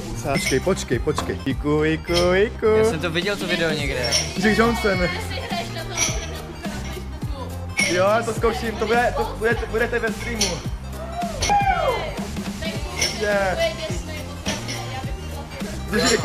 sádám, Počkej, počkej, počkej. Čiku, viku, viku. Já jsem to viděl to video někde. Jack Johnson. Jo, to zkouším, to bude, to bude, budete ve streamu. Yeah. Držíme